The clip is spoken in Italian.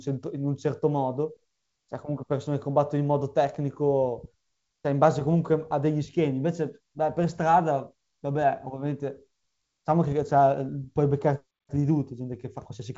cento- in un certo modo, cioè comunque persone che combattono in modo tecnico cioè in base comunque a degli schemi. Invece beh, per strada, vabbè, ovviamente, diciamo che cioè, puoi beccarti di tutto, gente che fa qualsiasi